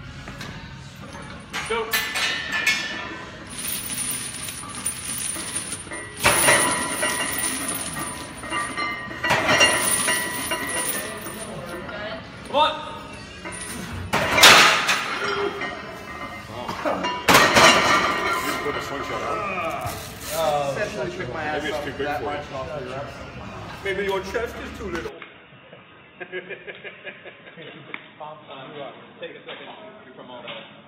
go. Come on! Wow put the slingshot on. Oh, Essentially pick my ass Maybe it's too big for much you. Off your Maybe your chest is too little. um, take a second from all that.